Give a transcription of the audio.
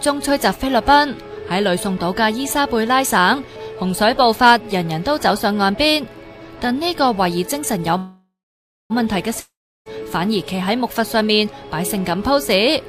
中吹袭菲律宾，喺吕宋岛嘅伊莎贝拉省，洪水暴发，人人都走上岸边。但呢个怀疑精神有问题嘅少反而企喺木筏上面摆性感 pose，